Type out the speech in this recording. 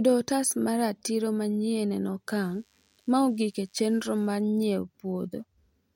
Yudo otas mar ratiro manyien en okang' ma ogik e chenro mar nyiewo puodho